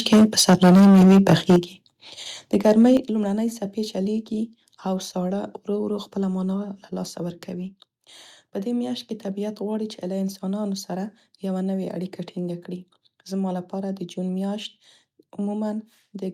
کې پسرلنۍ میوې پخیږي. د ګرمۍ لومړنۍ څپې چلیږي او ساړه ورو ورو خپله معنا له لاسه ورکوي. په دې میاشت کې طبیعت غواړي چې له انسانو سره یوه نوې اړیکه ټینګه کړي. زما لپاره د جون میاشت عموماً د